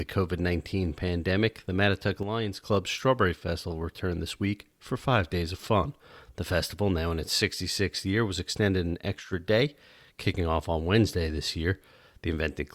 COVID 19 pandemic, the Mattituck Lions Club Strawberry Festival returned this week for five days of fun. The festival, now in its 66th year, was extended an extra day, kicking off on Wednesday this year. The event